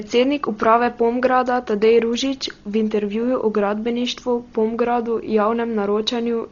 Predsednik uprave Pomgrada Tadej Ružič v intervjuju o gradbeništvu, Pomgradu, javnem naročanju,